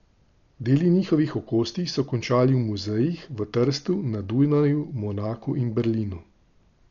Deli njihovih okostij so končali v muzejih v Trstu, na Dunaju, v Monaku in Berlinu.